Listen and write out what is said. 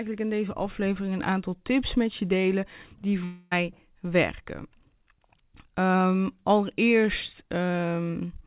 eigenlijk in deze aflevering een aantal tips met je delen die voor mij werken. Ehm, allereerst... Ehm,